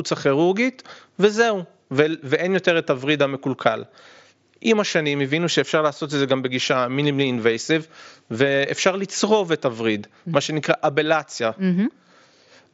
כירורגית, וזהו, ו- ואין יותר את הווריד המקולקל. עם השנים הבינו שאפשר לעשות את זה גם בגישה מינימלי אינבייסיב, ואפשר לצרוב את הווריד, mm-hmm. מה שנקרא אבלציה. Mm-hmm.